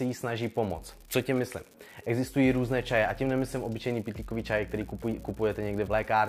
jí snaží pomoct. Co tím myslím? Existují různé čaje a tím nemyslím obyčejný pitlíkový čaj, který kupuj, kupujete někde v lékárně